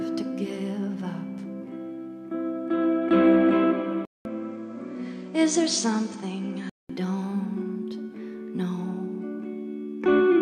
to give up? Is there something I don't know?